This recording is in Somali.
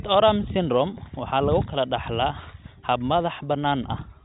Oram Syndrome (HOS) waxa lagu kala dhaxlaa hab madax-bannaani ah.